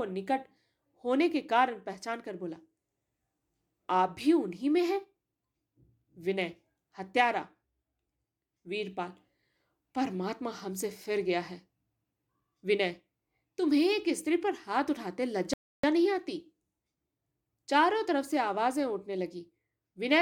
निकट होने के कारण पहचान कर बोला आप भी उन्हीं में हैं विनय हत्यारा वीरपाल परमात्मा हमसे फिर गया है विनय तुम्हें एक स्त्री पर हाथ उठाते लज्जा नहीं आती चारों तरफ से आवाजें उठने लगी विनय